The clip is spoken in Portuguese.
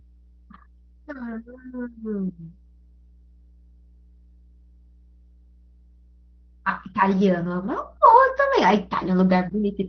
Hum. Ah, italiano é uma boa também. A Itália é um lugar bonito,